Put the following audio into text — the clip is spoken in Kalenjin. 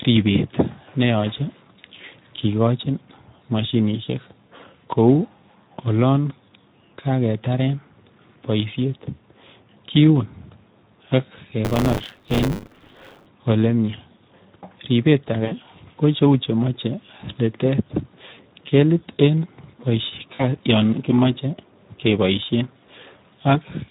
ribet ne yoche kigochin mashinisiek kou olon kagetaren boisiet kiun ak kekonor en Ole mie ribet age ko cheu Che moche litet kelit en yon kimoche keboisien ak